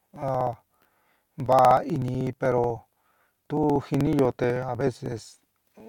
ja va'a inɨí pero tu jiniyo te a veces